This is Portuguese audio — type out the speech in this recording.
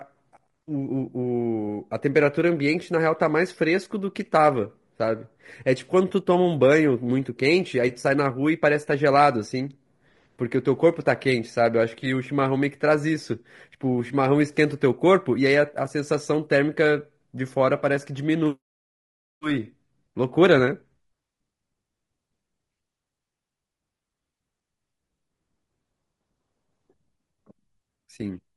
o, o, o- a temperatura ambiente, na real, tá mais fresco do que tava, sabe? É tipo quando tu toma um banho muito quente, aí tu sai na rua e parece que tá gelado, assim. Porque o teu corpo tá quente, sabe? Eu acho que o chimarrão meio que traz isso. Tipo, o chimarrão esquenta o teu corpo e aí a, a sensação térmica de fora parece que diminui. Loucura, né? Sim.